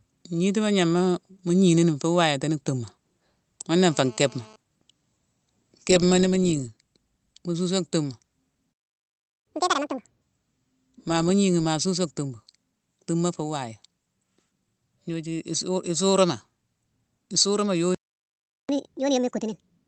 Ignitima, gnama mu gni ni fu wayatini tumma? Ghuna nfé nkipma. Kipma ni mu gni ghi, mu susa tumma, nfé thada mo tumma. Ma mu gni ghi, ma susa tumma, tumma fu wayo. Gnoju-i-isuruma, isuruma yoni, yuniyoma i kutu ni,